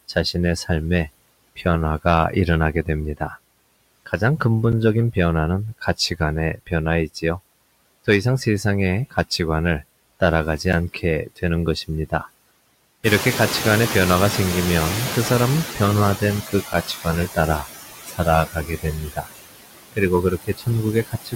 자신의 삶에 변화가 일어나게 됩니다. 가장 근본적인 변화는 가치관의 변화이지요. 더 이상 세상의 가치관을 따라가지 않게 되는 것입니다. 이렇게 가치관의 변화가 생기면 그 사람은 변화된 그 가치관을 따라 살아가게 됩니다. 그리고 그렇게 천국의 가치관을